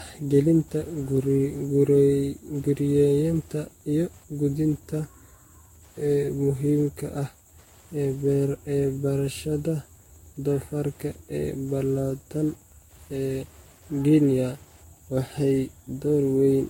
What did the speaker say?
guryeynta iyo quudinta ee muhiimka ah ee beerashada doofaarka ee Ballatan ee Guinea waxay door weyn